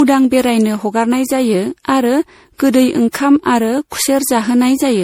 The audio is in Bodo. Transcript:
उदां बेराइनो हगारनाय जायो आरो गोदै ओंखाम आरो खुसेर जाहोनाय जायो।